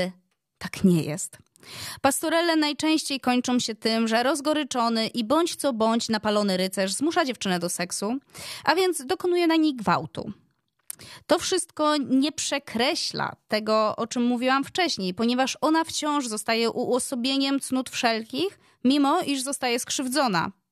tak nie jest. Pastorele najczęściej kończą się tym, że rozgoryczony i bądź co bądź napalony rycerz zmusza dziewczynę do seksu, a więc dokonuje na niej gwałtu. To wszystko nie przekreśla tego, o czym mówiłam wcześniej, ponieważ ona wciąż zostaje uosobieniem cnót wszelkich, mimo iż zostaje skrzywdzona.